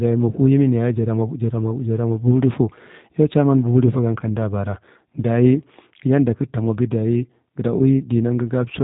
daye nage oure ne imiyaye jata mo boubounfu yau chairman boubourifo gon kamdabara daye yanda kaga ta mo ghi daye ga ta uwi hima ga chau